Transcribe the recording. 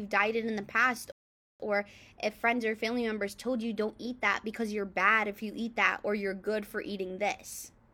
you've dieted in the past, or if friends or family members told you don't eat that because you're bad if you eat that, or you're good for eating this.